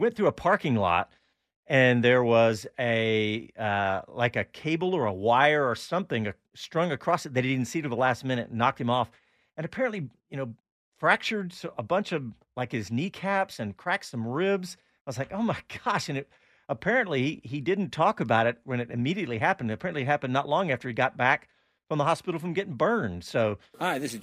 went through a parking lot, and there was a uh, like a cable or a wire or something strung across it that he didn't see to the last minute, knocked him off, and apparently, you know, fractured a bunch of like his kneecaps and cracked some ribs. I was like, oh my gosh! And it apparently he didn't talk about it when it immediately happened. Apparently, it happened not long after he got back from the hospital from getting burned. So, hi, this is